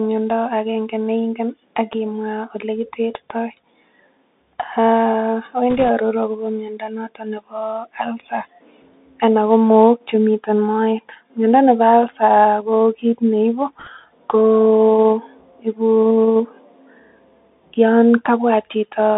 miondo agenge neingen ak imwa olekitertoi? Awendii aaror akobo miondo noton nebo ulcer ana ko mook chemiten moet. Miondo nebo ulcer ko kit neibu ko ibu yon kabwat chito